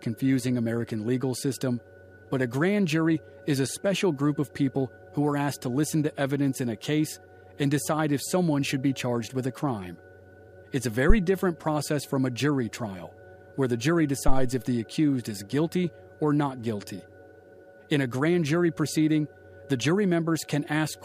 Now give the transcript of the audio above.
confusing American legal system, but a grand jury is a special group of people who are asked to listen to evidence in a case and decide if someone should be charged with a crime. It's a very different process from a jury trial, where the jury decides if the accused is guilty or not guilty. In a grand jury proceeding, the jury members can ask